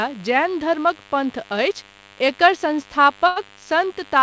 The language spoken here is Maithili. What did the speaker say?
जैैैन धर्मक पन्थ अछि, एकर संस्थापक सन्त